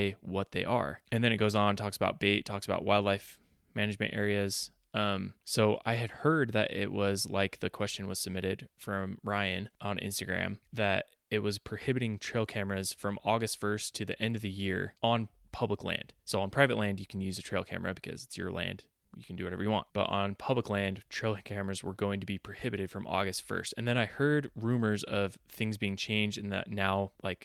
what they are. And then it goes on, talks about bait, talks about wildlife management areas, um, so I had heard that it was like the question was submitted from Ryan on Instagram that it was prohibiting trail cameras from August 1st to the end of the year on public land. So on private land, you can use a trail camera because it's your land. You can do whatever you want. But on public land, trail cameras were going to be prohibited from August 1st. And then I heard rumors of things being changed and that now, like,